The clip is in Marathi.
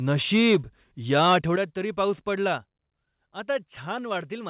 नशीब, या आठवड्यात तरी पाऊस पडला. आता छान वाढतील